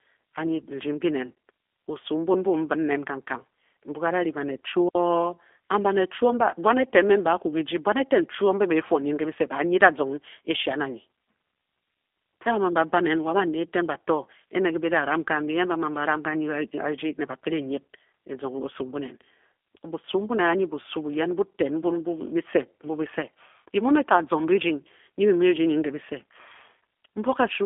anyi birding mbi nen. busu mbun mbu e-n-bin nen kangkang, mbuu ke a-da ri baned chuoo. and baned chuoo ba a, buan eten mbe be akwu kijii, buan eten chuoo mbe be beh fuun nyin ke bise ba a nyide azong eshian anyi ke ba man ba baa nen wa bane eten bato, ene ke bida ram kanbyi, e-ba man ba ram kanyi ba rdi ne ba kped e-nyid kizong busu mbu nen busu mbu nen anyi, busu buyen mbu ten mbun mbu bise, mbu bise Bu mu ne to azong birding nyi bi mu bi-rdi nyin ke bise, mbuop kashu